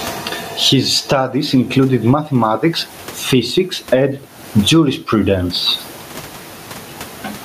His studies included mathematics, physics, and jurisprudence.